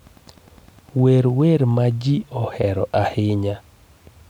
wer wer ma ji ohero ahinya